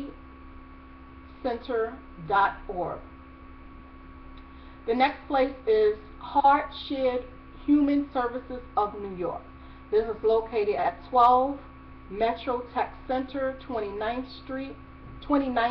Center.org. The next place is HeartShare Human Services of New York. This is located at 12 Metro Tech Center, 29th Street, 29th